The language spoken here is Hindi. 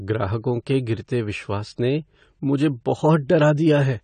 ग्राहकों के गिरते विश्वास ने मुझे बहुत डरा दिया है।